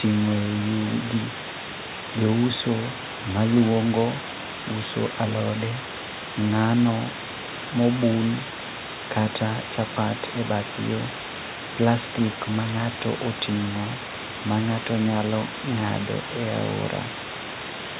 yugi. Jo uso maluongo uso alode, ng'ano mobul kata chapat e bath yo. Plastic ma ng'ato oting'o ma ng'ato nyalo ng'ado e aora.